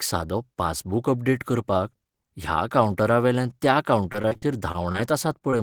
सादो passbook update करपाक ह्या कावंटरावेल्यान त्या कावंटराचेर धावंडायत आसात पळय